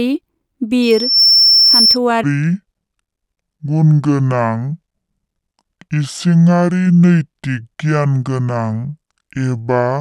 बिर, सानथौआरि, गुनगोनां, इसिङारि नैतिक गियानगोनां एबा